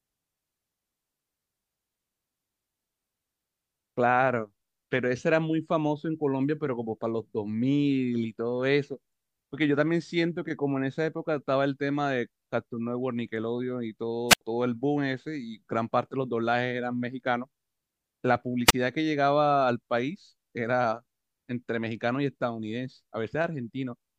Claro, pero ese era muy famoso en Colombia, pero como para los 2000 y todo eso. Porque yo también siento que como en esa época estaba el tema de Cartoon Network, Nickelodeon y todo, todo el boom ese, y gran parte de los doblajes eran mexicanos, la publicidad que llegaba al país era entre mexicano y estadounidense, a veces argentino,